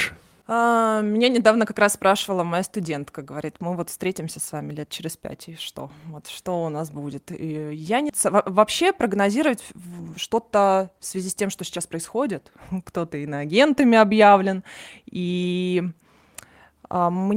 А, меня недавно как раз спрашивала моя студентка, говорит, мы вот встретимся с вами лет через пять, и что? Вот что у нас будет? И я не кажется, вообще прогнозировать что-то в связи с тем, что сейчас происходит, кто-то иноагентами объявлен, и а, мне